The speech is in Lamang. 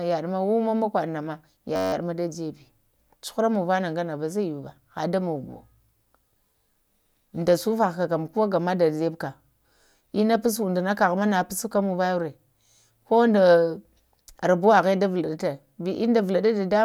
yaɗa ma maŋg wa wuma makwaɗanama jebe cuhura maŋ vanagana ba zaəyuba, ha ɗamogowo da sufagha kam gama da jebuka inna jusd tumŋdu na kagha ma na puska muŋ vaya karə ko da raɓawagha da vuladato ya ənda vulaɗa dadamuŋm